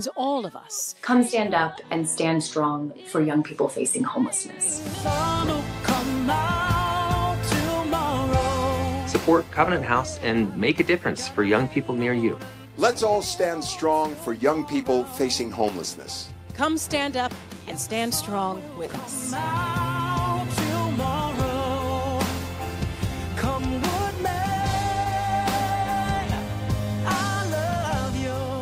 all of us. Come stand up and stand strong for young people facing homelessness. Support Covenant House and make a difference for young people near you. Let's all stand strong for young people facing homelessness. Come stand up and stand strong with us.